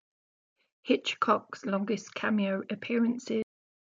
Hitchcock's longest cameo appearances